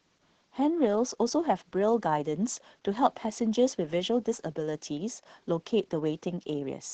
handrails also have braille guidance to help passengers with visual disabilities locate the waiting areas